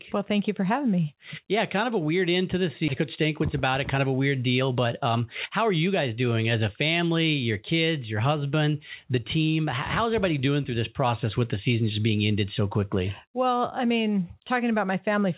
Well, thank you for having me. Yeah, kind of a weird end to the season. to Coach Stankiewicz about it, kind of a weird deal, but um, how are you guys doing as a family, your kids, your husband, the team? How's everybody doing through this process with the season just being ended so quickly? Well, I mean, talking about my family